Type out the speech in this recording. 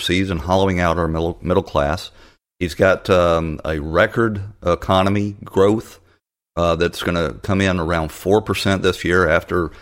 overseas and hollowing out our middle, middle class. He's got um, a record economy growth uh, that's going to come in around 4% this year after